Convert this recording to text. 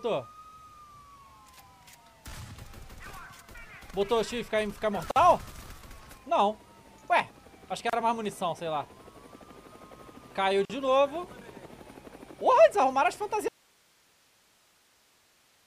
botou? Botou o cheat ficar, ficar mortal? Não. Ué, acho que era mais munição, sei lá. Caiu de novo. Porra, eles arrumaram as fantasias